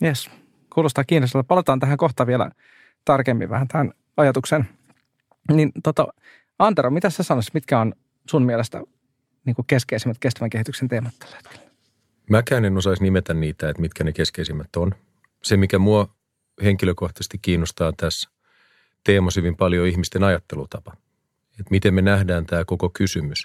Yes, kuulostaa kiinnostavalta. Palataan tähän kohta vielä tarkemmin vähän tämän ajatuksen. Niin tota, Antero, mitä sä sanoisit, mitkä on sun mielestä niin kuin keskeisimmät kestävän kehityksen teemat tällä hetkellä? Mäkään en osaisi nimetä niitä, että mitkä ne keskeisimmät on. Se, mikä mua henkilökohtaisesti kiinnostaa tässä teemassa hyvin paljon ihmisten ajattelutapa. Että miten me nähdään tämä koko kysymys.